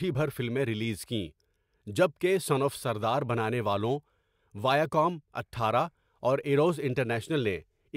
بھر فلمیں ریلیز کیں جب کہ سن آف سردار بنانے والوں، ویاکام اٹھارہ اور ایروس انٹرنیشنل نے